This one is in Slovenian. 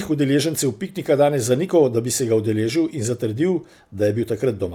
udeležencev piknika danes zanikal, da bi se ga udeležil in zatrdil, da je bil takrat doma.